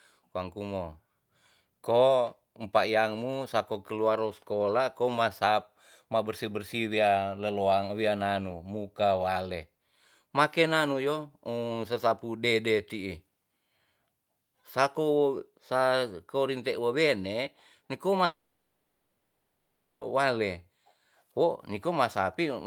wang kumo ko empakyang mu sako keluar skolah kong ma sap ma bersi bersi wia leloa wia nanu muka wale make nanu yo um sesapu dede ti'i sako- sako rinte wewene niko mo wale wo niko ma sapi